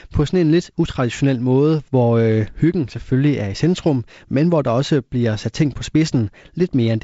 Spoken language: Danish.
på sådan en lidt utraditionel måde, hvor øh, hyggen selvfølgelig er i centrum, men hvor der også bliver sat ting på spidsen lidt mere end